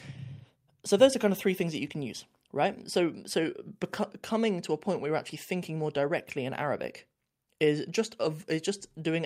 so those are kind of three things that you can use, right? So, so bec- coming to a point where you're actually thinking more directly in Arabic is just of is just doing